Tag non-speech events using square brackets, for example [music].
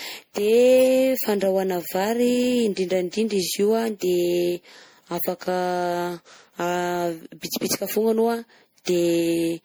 de fandrahoàna vary indrindrandrindra izy io anh de afaka [hesitation] bitsibitsika foagna anao anh de